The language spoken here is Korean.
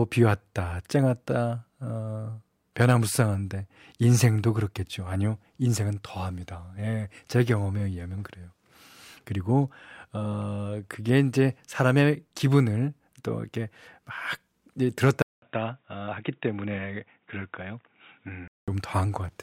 비 왔다, 쨍 왔다, 어, 변화무쌍한데, 인생도 그렇겠죠. 아니요, 인생은 더합니다. 예, 제 경험에 의하면 그래요. 그리고, 어, 그게 이제 사람의 기분을 또 이렇게 막 들었다 놨다 어, 하기 때문에 그럴까요? 음, 좀 더한 것 같아요.